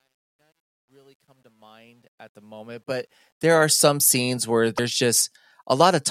I none really come to mind at the moment, but there are some scenes where there's just a lot of